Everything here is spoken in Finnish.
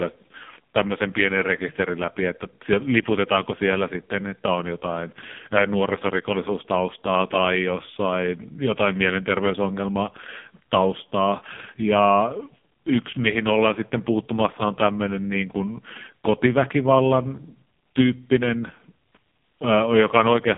tämmöisen pienen rekisterin läpi, että liputetaanko siellä sitten, että on jotain nuorisorikollisuustaustaa tai jossain jotain mielenterveysongelmaa taustaa. Ja yksi, mihin ollaan sitten puuttumassa, on tämmöinen niin kuin kotiväkivallan tyyppinen, joka on oikeasti